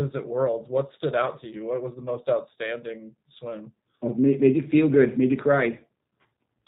at Worlds? What stood out to you? What was the most outstanding swim? Oh, made, made you feel good, made you cry.